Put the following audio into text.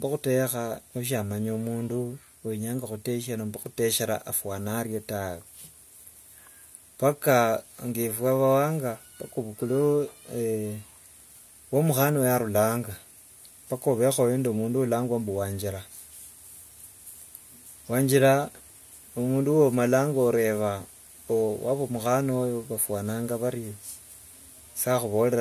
khutekha noshamanya mundu wenyanga khutesha nomba khuteshera afwana arie tawe. Mpaka yefwe kama bawanga khubukule yo- mukhana oyo yarulanga mpaka obhekho nende mundu ibhalanga mbwe wanjira. Wanjira ni mundu omalanga noreba wabu mukhana you bhafwana bharie, sa khuboreranga